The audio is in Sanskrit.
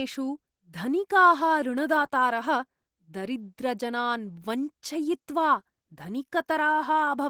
धनिकाः ऋणदातारः दरिद्रजनान् वञ्चयित्वा धनिकतराः अभवन्।